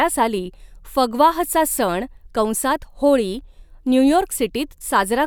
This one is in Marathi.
साली फगवाहचा सण कंसात होळी न्यू यॉर्क सिटीत साजरा